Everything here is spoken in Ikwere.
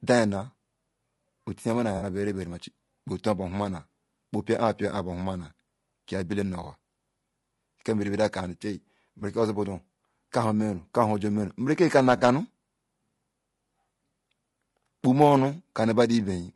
odeyin otiyamana nu ayaran bera bera botun bo puran bo. whonnal kiabilam nu owa teia yem mbro iya sunu aka nu ka ham me rum ka hum jor omeru mbrenki etea nu akanu kpo mel onu ka nu runtea